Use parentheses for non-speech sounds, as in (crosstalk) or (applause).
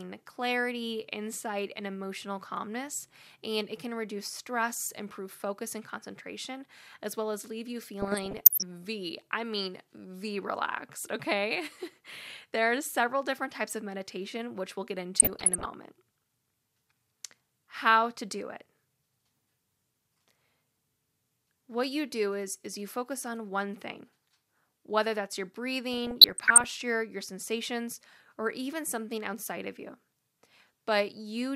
clarity, insight, and emotional calmness, and it can reduce stress, improve focus and concentration, as well as leave you feeling V. I mean, V relaxed, okay? (laughs) there are several different types of meditation, which we'll get into in a moment. How to do it. What you do is, is you focus on one thing whether that's your breathing, your posture, your sensations, or even something outside of you. But you